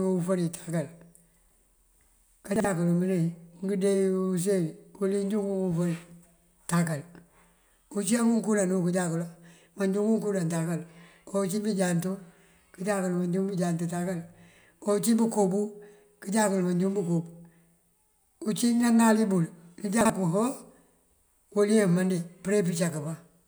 wí ufëri takal kajá kël mëne ngëndee use uwël wuwí juŋun ufëri takal. Uncíyank unkula kënjak manjúŋ unkulan takal. Ocíyank bënjant kënjá kël manjúŋ bënjant takal. Ocí bëkobu kënjá kël manjúŋ bëkob. Uncí naŋali bël nënjáku oh uwëlin mandee përe pëncak pan